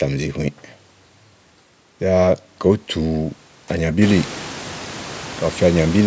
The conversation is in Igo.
tà mi zi hũĩ. yáá ka ówó tùu ányàbí líì, ka ànyàbílì